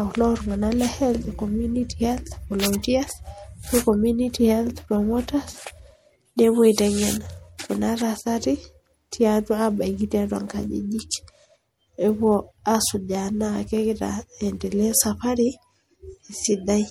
kulo tunganak le health community health volunteers ashu community health promoters nepuo aitengen Kuna tasati tiang' aapuo aabaiki tiatua nkajijik, nepuo aasujaa tenaa kegira aendelea e safari